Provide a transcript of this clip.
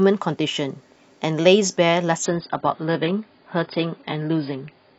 condition and lays bare lessons about living hurting and losing